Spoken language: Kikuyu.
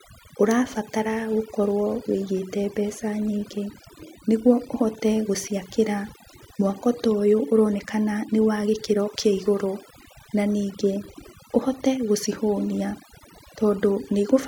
ũrabatara gũkorwo wĩigĩte mbeca nyingĩ, nĩguo ũhote gũciakĩra mwako ta ũyũ ũronekana nĩ wa gĩkĩro kĩa igũrũ. Na ningĩ ũhote gũcihũnia, tondũ